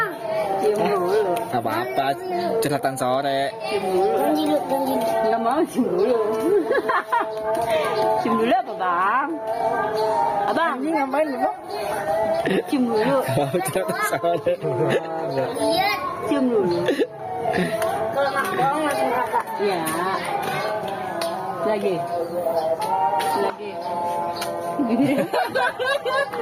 Apa-apa, curhatan sore. nggak mau cium dulu. cium dulu apa, Bang? Abang. Ini ngapain, Bang? Cium dulu. curhatan sore. Cium dulu. Kalau Lagi. Lagi. Ini.